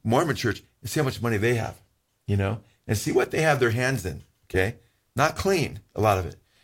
Mormon Church and see how much money they have. You know, and see what they have their hands in. Okay, not clean a lot of it.